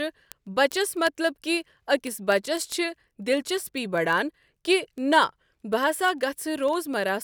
بَچس مطلَب کہِ اکس بَچس چھِ دِلچسپی بَڈان کہِ نہ بہٕ ہَسا گَژھٕ روز مَرَہ